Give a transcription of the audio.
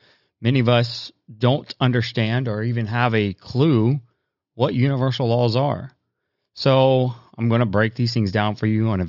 Many of us don't understand or even have a clue what universal laws are. So I'm going to break these things down for you on a